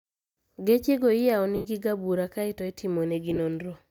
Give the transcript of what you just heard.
Gechego iyawonigi ga bura kae to itimponegi nonro